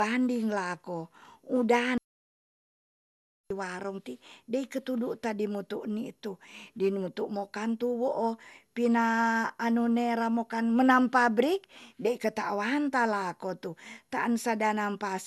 banding lako udanam warong ti dei ketudu ta de moto nitu. de nutu mokan tu wo u pina anu nera mokan menam pabrik dei keta wanta lako tu taan sadanam pa